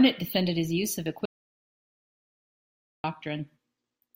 Garnet defended his use of doctrine.